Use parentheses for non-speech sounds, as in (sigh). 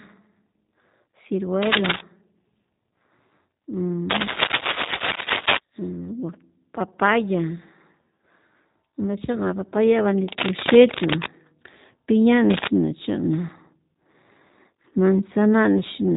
ciruela, (hesitation) papaya, na xana papaya bani tuxethu piña nexina cho'na, manzana nexina